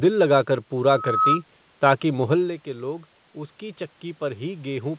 लगाकर पूरा करती, ताकि मुहल्ले के लोग, उसकी चक्की पर ही गेहूं